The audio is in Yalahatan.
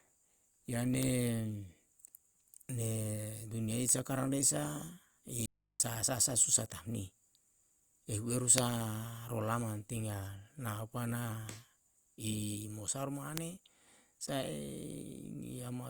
yane ne dunyai sakarang ne sa i sahasa sa susah tamni, ehu eru sa rolaman tinggal na opa na i mosaru mane sae ni yama